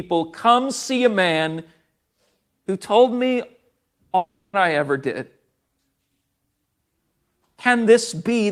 people, Come see a man who told me I ever did. Can this be